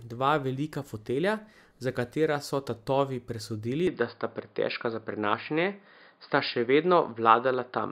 Dva velika fotelja, za katera so tatovi presodili, da sta pretežka za prenašanje, sta še vedno vladala tam.